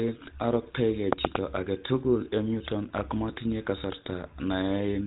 aroktoekee chito agetukul en yuton ako matinye kasarta nekyaen